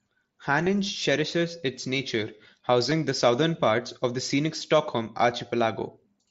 Haninge cherishes its nature, housing the southern parts of the scenic Stockholm archipelago.